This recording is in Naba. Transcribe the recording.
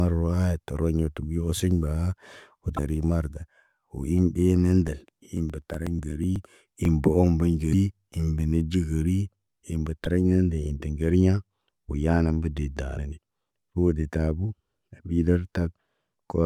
marawaayit toroɲõ tu bi oseɲ baa, wo teri marda. Wo in ɓe nandəl, im batariɲ gərii, im bohom mboɲ ɟerii, im be neɟəhəri, im be tariɲande inde geriɲa. Wo yaanan ge de daanane woo de tabu midor tak. Ko